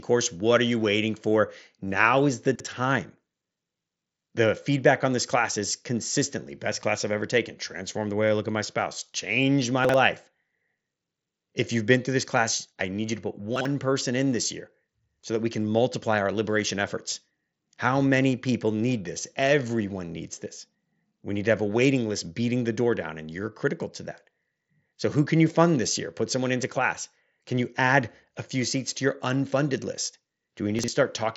course, what are you waiting for? Now is the time the feedback on this class is consistently best class I've ever taken, transformed the way I look at my spouse, changed my life. If you've been through this class, I need you to put one person in this year so that we can multiply our liberation efforts. How many people need this? Everyone needs this. We need to have a waiting list beating the door down, and you're critical to that. So, who can you fund this year? Put someone into class. Can you add a few seats to your unfunded list? Do we need to start talking